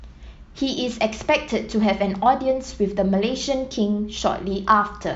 he is expected to have an audience with the Malaysian King shortly after